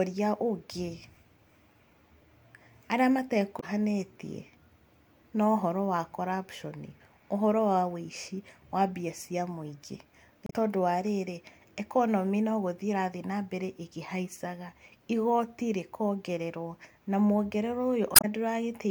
ũngĩ, arĩa matekuruhaniĩtie na ũhoro wa corruption, ũhoro wa wũici wa mbia cia mũingĩ. Nĩ tondũ wa rĩrĩ, economy no gũthiĩ ĩrathiĩ na mbere na ĩkĩhaicaga, igoti rĩkongererwo, na mũongererwo ũyũ ndũragĩteithia